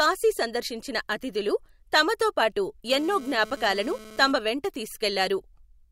కాశీ సందర్శించిన అతిథులు తమతోపాటు ఎన్నో జ్ఞ్యాపకాలను తమ వెంట తీసుకెళ్లారు.